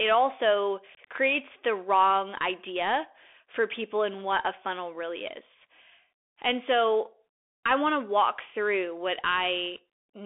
it also creates the wrong idea for people in what a funnel really is. And so I want to walk through what I